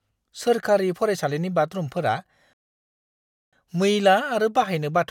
सोरखारि फरायसालिनि बाथरुमफोरा मैला आरो बाहायनो